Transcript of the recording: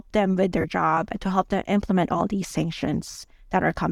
them with their job and to help them implement all these sanctions that are coming